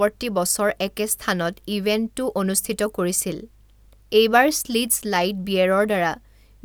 পৰৱৰ্তী বছৰ একে স্থানত ইভেণ্টটো অনুষ্ঠিত কৰিছিল, এইবাৰ শ্লিটজ লাইট বিয়েৰৰ দ্বাৰা